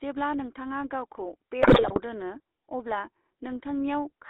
जेब्ला नोंथाङा गावखौ पेरलआव दोनो, अब्ला नोंथांनियाव